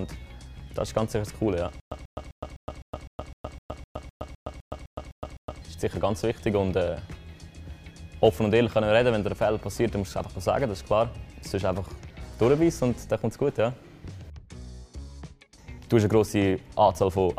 Und das ist ganz sicher das Coole, ja. Das ist sicher ganz wichtig und äh, offen und ehrlich können reden, wenn dir ein Fehler passiert, dann musst du es einfach sagen, das ist klar. Sonst einfach durchweisen und dann kommt es gut, ja. Du hast eine grosse Anzahl von